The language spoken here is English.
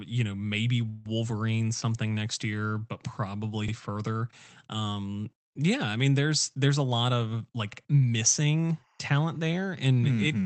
you know, maybe Wolverine something next year, but probably further. Um, yeah, I mean, there's there's a lot of like missing talent there, and mm-hmm. it you know it